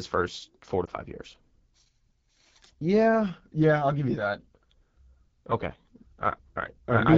his first four to five years. Yeah, yeah, I'll give you that. Okay, all right. Who's